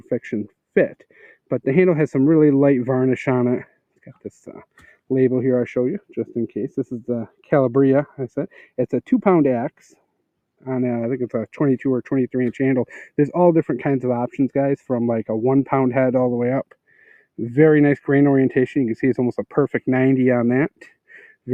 friction fit. But the handle has some really light varnish on it. It's got this uh, label here I'll show you just in case. This is the Calabria, I said. It's a two pound axe, on a, uh, I think it's a 22 or 23 inch handle. There's all different kinds of options, guys, from like a one pound head all the way up. Very nice grain orientation. You can see it's almost a perfect 90 on that.